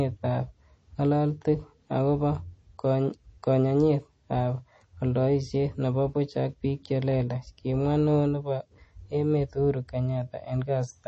ngalolutik agobo koyonyinet ab oldoisiet nebo buch ak bik che lelach, Kimwa Neo nebo emet Uhuru Kenyatta en kasitab